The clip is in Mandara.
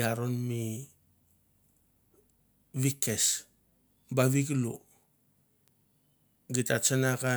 iron mi kes ba vik lu gita tsana ka